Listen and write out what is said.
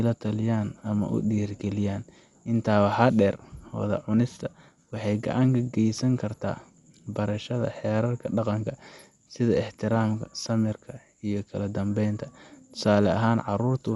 la taliyaan ama u dhiiri geliyaan. Intaa waxaa dheer, wada cunista waxay gacan ka geysan kartaa barashada xeerarka dhaqanka, sida ixtiraamka, samirka, iyo kala dambeynta. Tusaale ahaan, carruurtu